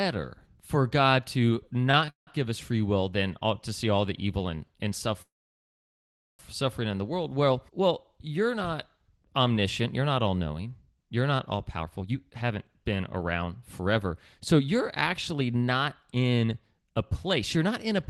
better for God to not give us free will than to see all the evil and, and suffering in the world. Well, well, you're not omniscient, you're not all knowing, you're not all powerful, you haven't been around forever. So you're actually not in a place, you're not in a